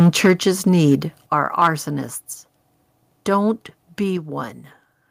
churches need are arsonists. Don't be one.